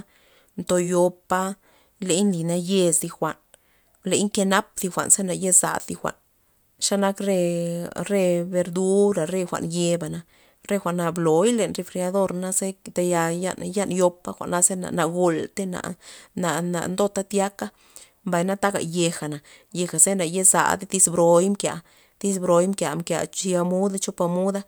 ntoyopa, ley nly nazes thi jwa'n, ley kenap thi jwa'n par na yozada thi jwa'n xanak re- re bendura re jwa'n yebana, re jwa'na bloy len refrigerador naze tayal yan- yan yopa jwa'na ze na na goltey na na- na ndota tyaka, mbayna taga yeja na yeja ze na yezadey tyz broy mkea' tyx broy mkea, mkea cho- cthi amuda chop amuda